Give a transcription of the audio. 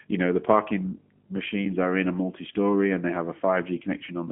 you know, the parking machines are in a multi-story and they have a 5G connection on the